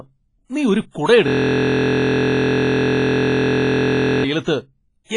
നീ ഒരു കുട എടുക്കാൻ വെയിലത്ത്